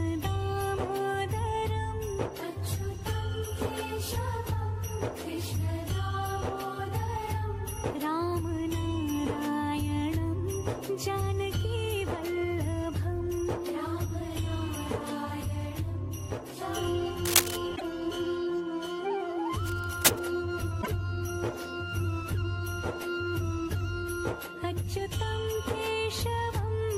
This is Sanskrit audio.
कृष्णदाोदरम् अच्युतं केशवम् कृष्णदाोदरम्